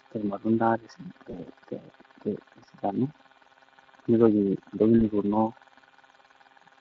irmatunda tesidano, nimitoki entoki nituuno